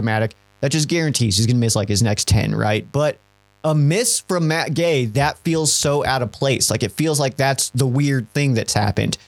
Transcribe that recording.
automatic, that just guarantees he's going to miss like his next 10, right? But a miss from Matt Gay, that feels so out of place. Like it feels like that's the weird thing that's happened.